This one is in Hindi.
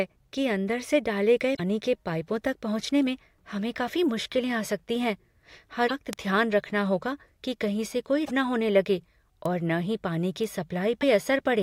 कि अंदर से डाले गए पानी के पाइपों तक पहुँचने में हमें काफी मुश्किलें आ सकती हैं हर वक्त ध्यान रखना होगा कि कहीं से कोई न होने लगे और न ही पानी की सप्लाई कोई असर पड़े।